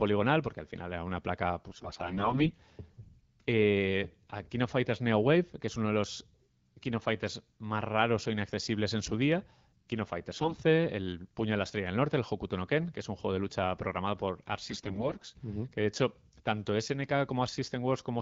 poligonal, porque al final era una placa pues, basada en Naomi. Eh, a Kino Fighters Neo Wave, que es uno de los Kino Fighters más raros o inaccesibles en su día. Kino Fighters 11, el Puño de la Estrella del Norte, el Hokuto no Ken, que es un juego de lucha programado por Art System Works, que de hecho tanto SNK como Art System Works como